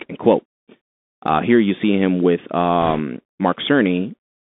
End quote. Uh, here you see him with um, Mark Cerny